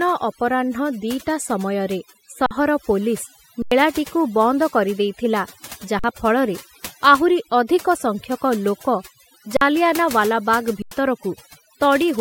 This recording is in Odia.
ଅପରାହ୍ଣ ଦି'ଟା ସମୟରେ ସହର ପୋଲିସ୍ ମେଳାଟିକୁ ବନ୍ଦ କରିଦେଇଥିଲା, ଯାହାଫଳରେ ଆହୁରି ଅଧିକ ସଂଖ୍ୟକ ଲୋକ ଜାଲିଆନାୱାଲା ବାଗ୍‌ ଭିତରକୁ ତଡ଼ିହୋଇ